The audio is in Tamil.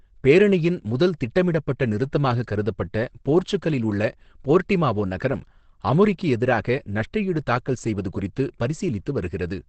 பேரணியின் முதல் திட்டமிடப்பட்ட நிறுத்தமாக கருதப்பட்ட போர்ச்சுகலில் உள்ள போர்டிமாவோ நகரம், அமுரிக்கு எதிராக நஷ்டஈடு தாக்கல் செய்வது குறித்து பரிசீலித்து வருகிறது.